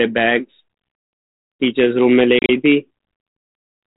bags teachers room में ले गई थी